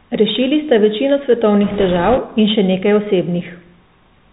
Rešili sta večino svetovnih težav in še nekaj osebnih.